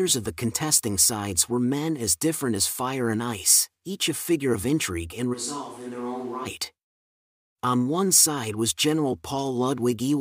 of the contesting sides were men as different as fire and ice, each a figure of intrigue and resolve in their own right. On one side was General Paul Ludwig